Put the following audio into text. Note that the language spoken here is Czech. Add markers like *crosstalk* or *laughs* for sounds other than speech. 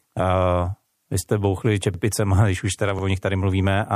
Eh, vy jste bouchli čepicema, *laughs* když už teda o nich tady mluvíme